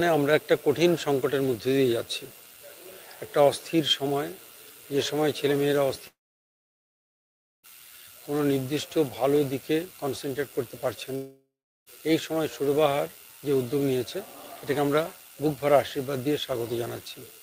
আমরা একটা কঠিন সংকটের মধ্যে দিয়ে যাচ্ছি একটা অস্থির সময় যে সময় ছেলেমেয়েরা অস্থিরভাবে কোনো নির্দিষ্ট ভালো দিকে কনসেন্ট্রেট করতে পারছে এই সময় সুরবাহার যে উদ্যোগ নিয়েছে এটাকে আমরা বুক ভরা আশীর্বাদ দিয়ে স্বাগত জানাচ্ছি